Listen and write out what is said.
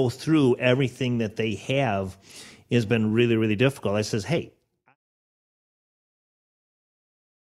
through everything that they have has been really, really difficult. I says, hey, I have a solution for you, and I